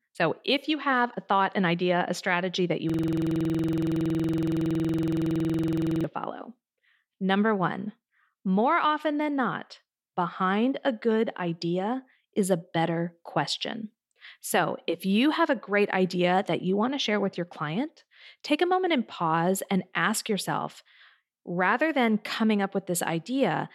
So, if you have a thought, an idea, a strategy that you to follow. Number one, more often than not, behind a good idea is a better question. So, if you have a great idea that you want to share with your client, take a moment and pause and ask yourself rather than coming up with this idea